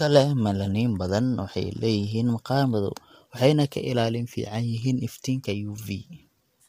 leh melanin badan waxay leeyihiin maqaar madow waxayna ka ilaalin fiican yihiin iftiinka UV.